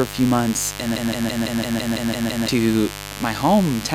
a few months. And then to my hometown